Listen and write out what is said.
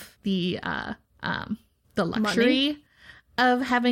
the uh, um, the luxury Money. of having